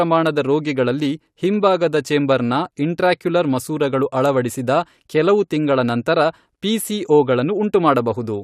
ಪ್ರಮಾಣದ ರೋಗಿಗಳಲ್ಲಿ, ಹಿಂಭಾಗದ ಚೆಂಬರ್ನ ಇಂಟ್ರಾಕ್ಯುಲರ್ ಮಸೂರಗಳು ಅಳವಡಿಸಿದ ಕೆಲವು ತಿಂಗಳ ನಂತರ ಪಿ.ಸಿ.ಓ ಗಳನ್ನು ಉಂಟುಮಾಡಬಹುದು.